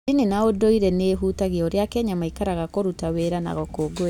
Ndini na ũndũire nĩ ihutagia ũrĩa Akenya maikaraga, kũruta wĩra na gũkũngũĩra.